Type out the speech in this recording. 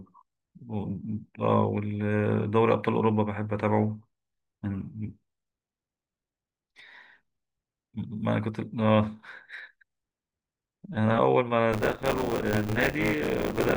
و... آه، والدوري أبطال أوروبا بحب أتابعه من- ما كنت آه انا اول ما دخلوا النادي آه، بدات